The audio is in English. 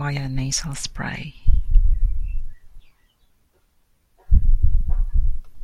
via a nasal spray.